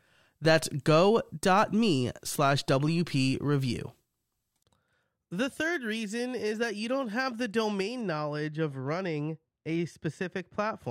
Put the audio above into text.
That's go.me slash WP review. The third reason is that you don't have the domain knowledge of running a specific platform.